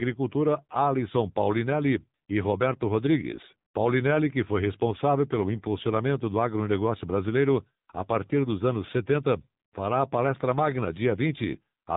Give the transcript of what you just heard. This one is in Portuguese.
Agricultura Alisson Paulinelli e Roberto Rodrigues. Paulinelli, que foi responsável pelo impulsionamento do agronegócio brasileiro a partir dos anos 70, fará a palestra magna dia 20,